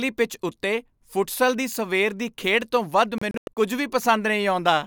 pitch ਉੱਤੇ futsal ਦੀ ਸਵੇਰ ਦੀ ਖੇਡ ਤੋਂ ਵੱਧ ਮੈਨੂੰ ਕੁੱਝ ਵੀ ਪਸੰਦ ਨਹੀਂ ਆਉਂਦਾ